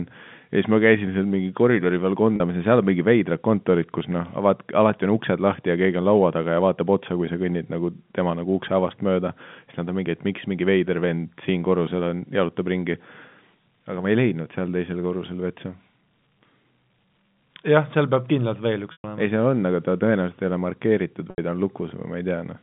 on. ja siis ma käisin seal mingi koridori peal kondamas ja seal on mingi veidrad kontorid, kus noh, avad, alati on uksed lahti ja keegi on laua taga ja vaatab otsa, kui sa kõnnid nagu tema nagu ukse avast mööda. siis nad on mingi, et miks mingi veider vend siin korrusel on, jalutab ringi aga ma ei leidnud seal teisel korrusel vetsu. jah, seal peab kindlalt veel üks olema. ei, seal on, aga ta tõenäoliselt ei ole markeeritud või ta on lukus või ma ei tea, noh,